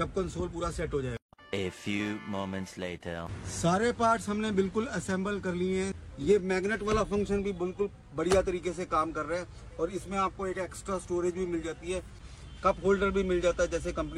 जब कंसोल पूरा सेट हो जाएगा A few moments later. सारे पार्ट्स हमने बिल्कुल असेंबल कर लिए हैं ये मैग्नेट वाला फंक्शन भी बिल्कुल बढ़िया तरीके से काम कर रहे हैं और इसमें आपको एक एक्स्ट्रा स्टोरेज भी मिल जाती है कप होल्डर भी मिल जाता है जैसे कंपनी